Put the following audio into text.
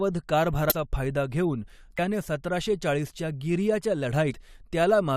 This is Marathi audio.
कारभाराचा फायदा घेऊन त्याने सतराशे चाळीसच्या गिरियाच्या लढाईत त्याला